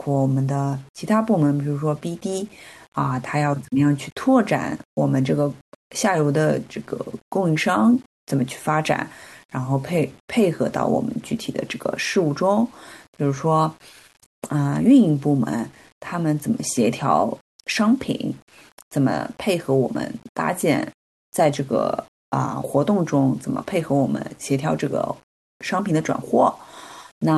括我们的其他部门，比如说 BD 啊、他要怎么样去拓展我们这个下游的这个供应商怎么去发展，然后配配合到我们具体的这个事务中，比如说啊、运营部门。他们怎么协调商品，怎么配合我们搭建，在这个啊、活动中怎么配合我们协调这个商品的转货。